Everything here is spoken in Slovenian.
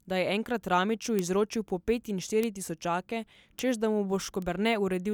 da je enkrat Ramiću izročil po pet in štiri tisočake, češ da mu bo Škoberne uredil